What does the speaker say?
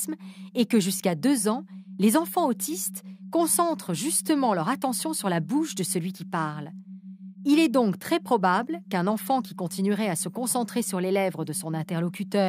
est que jusqu'à 2 ans, les enfants autistes concentrent justement leur attention sur la bouche de celui qui parle. Il est donc très probable qu'un enfant qui continuerait à se concentrer sur les lèvres de son interlocuteur